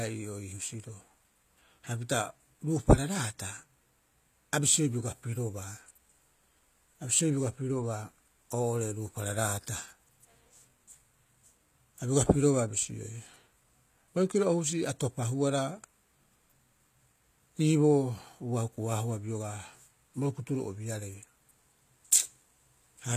ii'oo ii husiroo. Hapita ruupara raata, a bisioi bioga pirobaa, a bisioi bioga pirobaa oo'ore ruupara raata. A bioga piroba bisioi, bikiro o husii topahuara iiboo ua hukuhaahua biogaa bo rukuturo'obiarei.